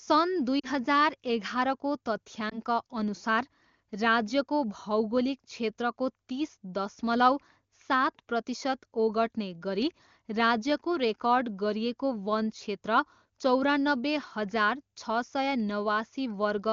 सन् दुई हजार एघाह्रको तथ्याङ्कअनुसार, राज्यको भौगोलिक क्षेत्रको तिस दशमलव सात प्रतिसत ओगट्ने गरी राज्यको रेकर्ड गरिएको वन क्षेत्र चौरनब्बे हजार, छ सय नवासी वर्ग